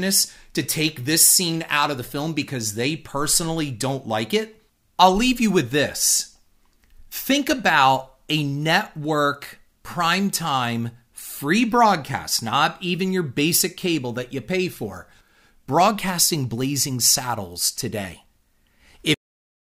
to take this scene out of the film because they personally don't like it? I'll leave you with this. Think about a network primetime free broadcast, not even your basic cable that you pay for, broadcasting Blazing Saddles today. If